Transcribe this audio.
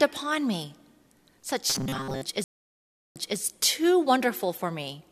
upon me. Such knowledge is too wonderful for me.